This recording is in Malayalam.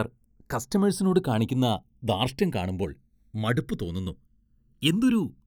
കസ്റ്റമേഴ്സിനോട് കാണിക്കുന്ന ധാര്‍ഷ്ട്യം കാണുമ്പോള്‍ മടുപ്പ് തോന്നുന്നു. എന്തൊരു